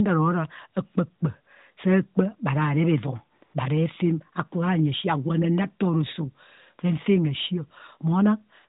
nta ra kpakpa, saa kpa bha ra rep evom bha rep fạm bha kuba nyi ushe agwo a nam re tọọ roso bhoven fan hashi ọ mo nang